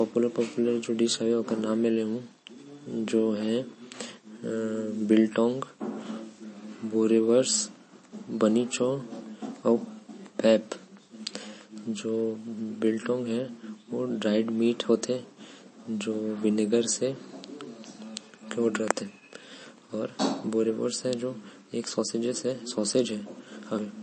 तो ओकर में आथे। बिलटोंग, बोरेवोर्स, बोबोती अउ मलवा पुडिंग। एहि सब वहा के लोग मन ज्यादा खाथे।